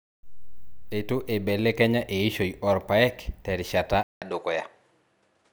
Eitu eibelekenya eishoi oorpaek te rishata edukuya